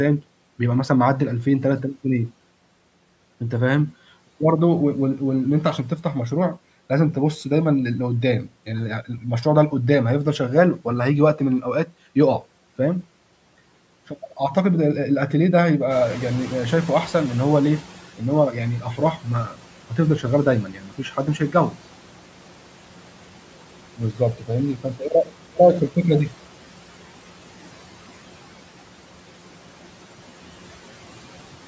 بيبقى مثلا معدل 2000 3000 جنيه انت فاهم برضه وان انت عشان تفتح مشروع لازم تبص دايما لقدام يعني المشروع ده لقدام هيفضل شغال ولا هيجي وقت من الاوقات يقع فاهم فاعتقد إن ال- الاتيليه ده هيبقى يعني شايفه احسن ان هو ليه ان هو يعني الافراح ما هتفضل شغاله دايما يعني ما فيش حد مش هيتجوز بالظبط فاهمني فانت ايه رايك إيه رأيك في الفكره دي